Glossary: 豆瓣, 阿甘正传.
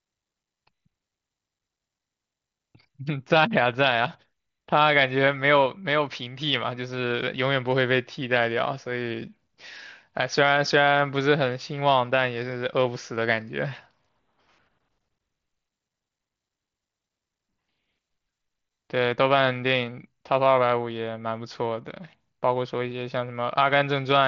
在呀在呀，他感觉没有没有平替嘛，就是永远不会被替代掉，所以。哎，虽然虽然不是很兴旺，但也是饿不死的感觉。对，豆瓣电影 Top 二百五也蛮不错的，包括说一些像什么《阿甘正传》